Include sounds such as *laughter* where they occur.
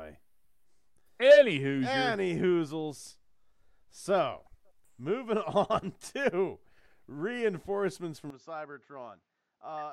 Any Hoosier. Any Hoozles. So, moving *laughs* on to reinforcements from Cybertron. Uh,